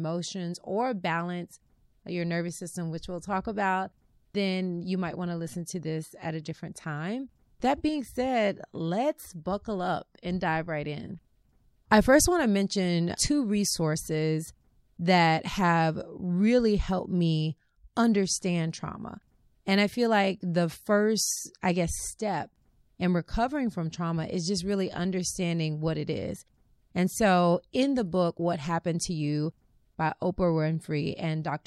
emotions or balance your nervous system, which we'll talk about, then you might want to listen to this at a different time. That being said, let's buckle up and dive right in. I first want to mention two resources that have really helped me understand trauma. And I feel like the first, I guess, step in recovering from trauma is just really understanding what it is. And so in the book, What Happened to You by Oprah Winfrey and Dr.